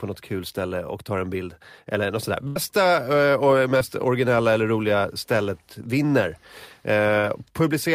på något kul ställe och tar en bild. Eller något sådär. Bästa eh, och mest originella eller roliga stället vinner. Eh, publicera